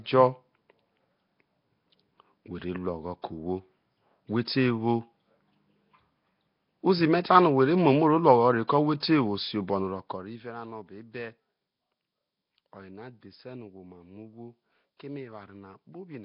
whe re ru ogho̱ ke̱ ohwo whe te wo uzi me̱ ta no̱ whe̱ re momo ro ro ogho ho reko̱ whe te wo siobono roke̱ oriue ra no̱ a be be̱ oyena dhese no̱ whe̱ omamo̱ ohwo keme eware na kpobi